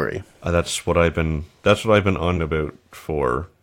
story. Uh, that's what I've been that's what I've been on about for